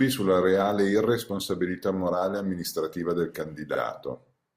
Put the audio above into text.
sulla reale irresponsabilità morale e amministrativa del candidato.